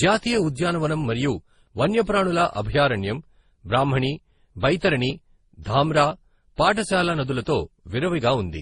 జాతీయ ఉద్యానవనం మరియు వన్యప్రాణుల అభయారణ్యం బ్రాహ్మణి, బైతరణి, ధామ్రా, పాఠశాల నదులతో విరివిగా ఉంది.